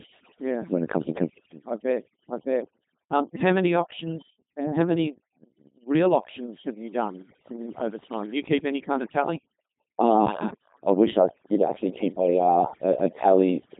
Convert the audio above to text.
Yeah, when it comes to competing, I bet, I bet. Um, how many auctions? How many real auctions have you done in over time? Do you keep any kind of tally? Uh, I wish I did actually keep a, uh, a tally